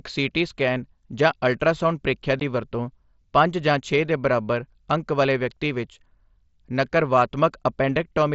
ਇੱਕ C T scan ਜਾਂ ultrasound ਪ੍ਰੀਖਿਆ ਦੀ ਵਰਤੋਂ ਪੰਜ ਜਾਂ ਛੇ ਦੇ ਬਰਾਬਰ ਅੰਕ ਵਾਲੇ ਵਿਅਕਤੀ ਵਿੱਚ, ਨਕਰਵਾਤਮਕ ਐਪੇਂਡਕਟੌਮੀ